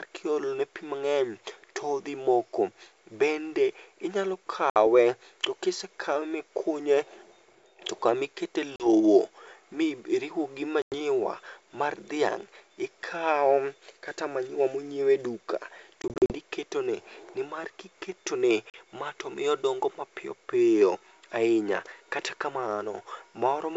kiolo ne pi mang'eny todhi moko. Bende inyalo kawe, to kisekawe mikunye to kamikete e lowo mi iriwo gi manyiwa mar dhiang' ikaw kata manyiwa mong'iew e duka to bende iketone. Nimar kiketo ne ma tomiyo odongo mapiyopiyo ahinya. Kata kamano, maoro